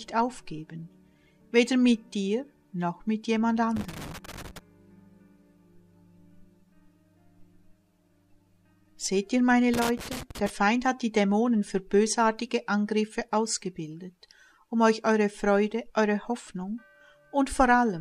nicht aufgeben, weder mit dir noch mit jemand anderem. Seht ihr, meine Leute, der Feind hat die Dämonen für bösartige Angriffe ausgebildet, um euch eure Freude, eure Hoffnung und vor allem